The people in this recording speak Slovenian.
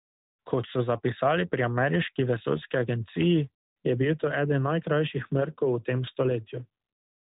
Kot so zapisali pri ameriški vesoljski agenciji, je bil to eden najkrajših mrkov v tem stoletju.